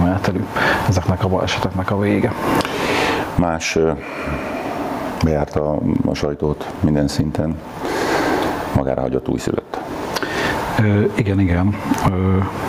kimenetelű ezeknek a baleseteknek a vége. Más bejárta a sajtót minden szinten, magára hagyott újszülött. Ö, igen, igen. Ö,